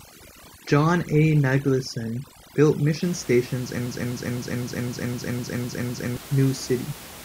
John A. Nageleisen built mission stations in New City.